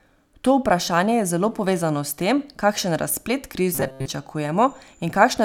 To vprašanje je zelo povezano s tem, kakšen razplet krize pričakujemo in kakšne